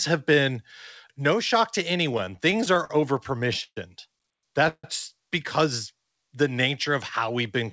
have been no shock to anyone things are over permissioned that's because the nature of how we've been